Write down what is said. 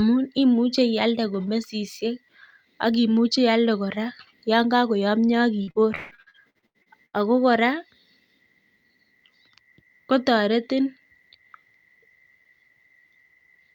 imuche iade komesisiek ak imuche ilde korak yon kokoyomyoo ak iboor ak kora kotoretiin